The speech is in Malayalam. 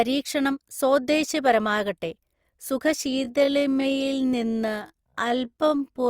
പരീക്ഷണം സോദ്ദേശ്യപരമാകട്ടെ, സുഖശീതളിമയില് നിന്ന് അല് പം